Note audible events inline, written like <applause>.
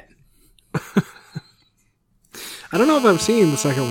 <laughs> I don't know if I've seen the second one.